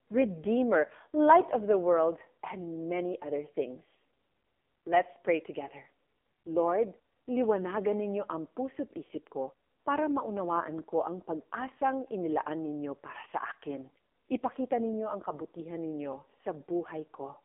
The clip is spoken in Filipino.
Redeemer, Light of the world, and many other things. Let's pray together. Lord, liwanagan ninyo ang puso't isip ko para maunawaan ko ang pag-asang inilaan ninyo para sa akin. Ipakita ninyo ang kabutihan ninyo sa buhay ko.